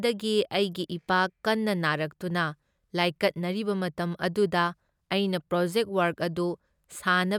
ꯊꯤꯕꯗꯒꯤ ꯑꯩꯒꯤ ꯏꯄꯥ ꯀꯟꯅ ꯅꯥꯔꯛꯇꯨꯅ ꯂꯥꯏꯀꯠꯅꯔꯤꯕ ꯃꯇꯝ ꯑꯗꯨꯗ ꯑꯩꯅ ꯄ꯭ꯔꯣꯖꯦꯛ ꯋꯥꯔꯛ ꯑꯗꯨ ꯁꯥꯅꯕꯒꯤ